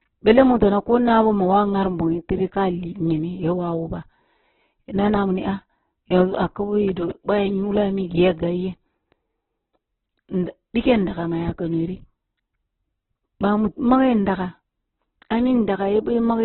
bele mudona ko li nyeme ya wawu ba na na wuni ah yanzu a kabbo yi do boh a nyighlo migi ya gabyen? Bikeh ndaga yaka nweri, bamu manghe ndaga a mi n daga ye boh i mageh